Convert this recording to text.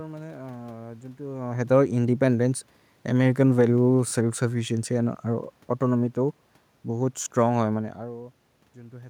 अरे independence, American values, self sufficiency and autonomy तो बहुत् स्त्रोन्ग् होइ। अरो जुन्तो